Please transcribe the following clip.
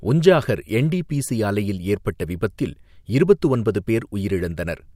Unchahar NTPC ஆலையில் ஏற்பட்ட விபத்தில் இருபத்து ஒன்பது பேர் உயிரிந்தனர்.